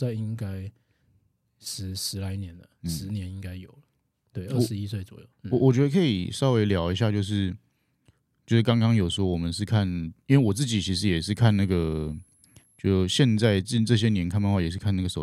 在应该十十来年了，十年应该有了，对，二十一岁左右。我我觉得可以稍微聊一下，就是就是刚刚有说我们是看，因为我自己其实也是看那个，就现在近这些年看漫画也是看那个手